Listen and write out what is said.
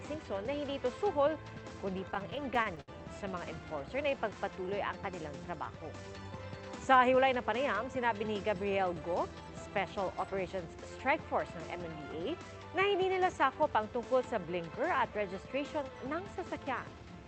Simpson na hindi ito suhol kundi pang engganyo sa mga enforcer na ipagpatuloy ang kanilang trabaho. Sa hiwalay na panayam, sinabi ni Gabriel Go, Special Operations Strike Force ng MMDA, na hindi nila sakop ang tungkol sa blinker at registration ng sasakyan.